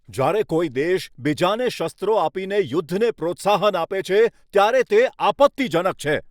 જ્યારે કોઈ દેશ બીજાને શસ્ત્રો આપીને યુદ્ધને પ્રોત્સાહન આપે છે, ત્યારે તે આપત્તિજનક છે.